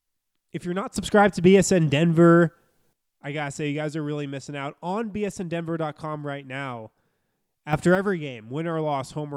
If you're not subscribed to BSN Denver, I gotta say you guys are really missing out on bsndenver.com right now. After every game, win or loss, home